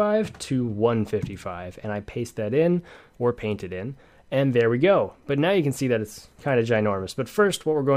to 155 and I paste that in or paint it in. And there we go. But now you can see that it's kind of ginormous. But first, what we're going